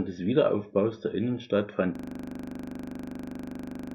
des Wiederaufbaus der Innenstadt fand